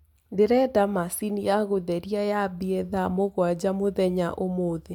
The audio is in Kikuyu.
ndĩrenda machĩnĩ ya gutherĩa ya ambie thaa mũgwanja mũthenyaũmũthĩ